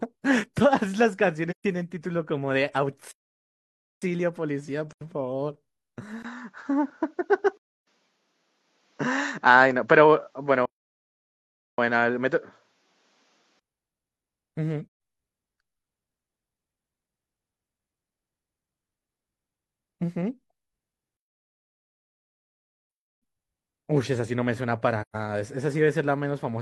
todas las canciones tienen título como de Auxilio, policía, por favor. Ay, no. Pero bueno, bueno. a ver, me to- Ujú, ujú. Uy, esa sí no me suena para nada. es- Esa sí debe ser la menos